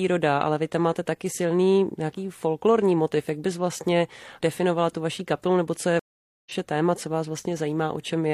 příroda, ale vy tam máte taky silný nějaký folklorní motiv. Jak bys vlastně definovala tu vaší kapelu, nebo co je vaše téma, co vás vlastně zajímá, o čem